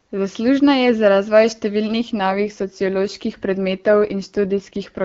Zaslužna je za razvoj številnih novih socioloških predmetov in študijskih